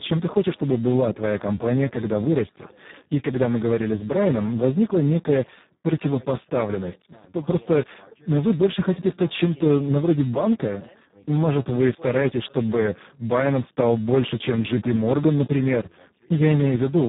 чем ты хочешь, чтобы была твоя компания, когда вырастет? И когда мы говорили с Брайаном, возникла некая противопоставленность. Просто вы больше хотите стать чем-то на ну, вроде банка? Может, вы стараетесь, чтобы Binance стал больше, чем JP Morgan, например? Я имею в виду